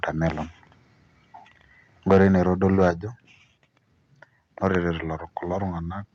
enoowatermelon enkoitoi naitodolu ajo ore eloito kulo tung'anak